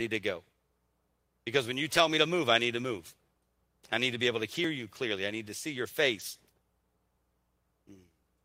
to go. Because when you tell me to move, I need to move. I need to be able to hear you clearly. I need to see your face. Hmm.